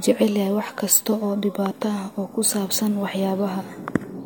jecel yahay wax kasta oo dhibaato ah oo ku saabsan waxyaabaha